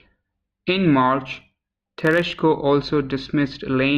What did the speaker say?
In March, Tereshko also dismissed Lane's